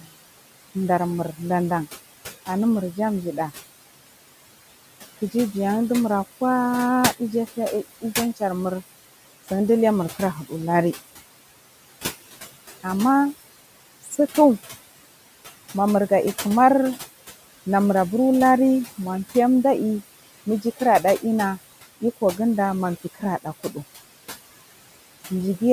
ɗigan darmur dandan anumurja jimɗa kijid niya ɗumura waa yafaiy ya charmer tsen dilimu kir ghudi luri amma, tsaku ma mur ga ikimar mamuburahu fendo aiy mariju kiɗa dhir a ina ikogundi mafii ada kuɗu jiguya